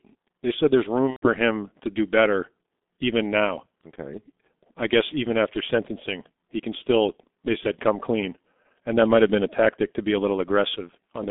they said there's room him to do better even now. Okay. I guess even after sentencing, he can still they said come clean. And that might have been a tactic to be a little aggressive on